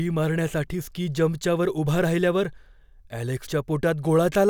मारण्यासाठी स्की जंपच्या वर उभा राहिल्यावर ॲलेक्सच्या पोटात गोळाच आला.